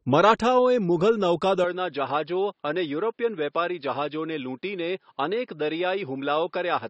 મરાઠાઓએ મુઘલ નૌકાદળના જહાજો અને યુરોપિયન વેપારી જહાજોને લૂંટીને અનેક દરિયાઈ હુમલાઓ કર્યા